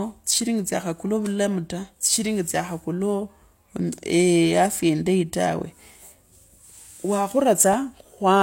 tsishiringi tsya khakula vulamu ta tishirinji tsya khakhula afya inda; tawe, wakhura tsa